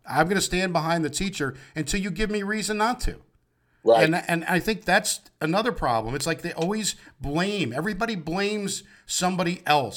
I'm going to stand behind the teacher until you give me reason not to." Right. And and I think that's another problem. It's like they always blame. Everybody blames somebody else